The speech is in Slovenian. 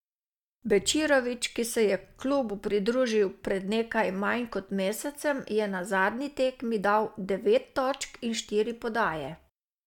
Bečirović, ki se je klubu pridružil pred nekaj manj kot mesecem, je na zadnji tekmi dal devet točk in štiri podaje.